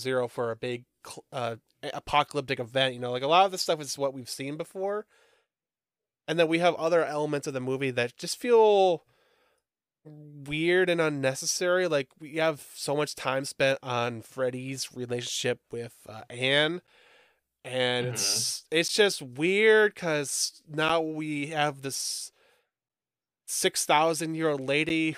zero for a big uh, apocalyptic event. You know, like a lot of this stuff is what we've seen before, and then we have other elements of the movie that just feel weird and unnecessary. Like we have so much time spent on Freddy's relationship with uh, Anne, and mm-hmm. it's it's just weird because now we have this six thousand year old lady